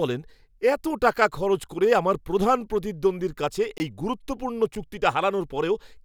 বলেন, "এত টাকা খরচ করে আমার প্রধান প্রতিদ্বন্দ্বীর কাছে এই গুরুত্বপূর্ণ চুক্তিটা হারানোর পরেও